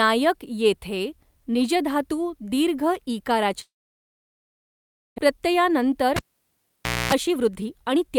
नायकः येथे निज धातू दीर्घ इ काराच्या प्रत्ययानंतर अशी वृद्धि आणि